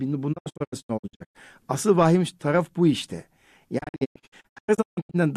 bundan sonrası ne olacak? Asıl vahim taraf bu işte. Yani her zamankinden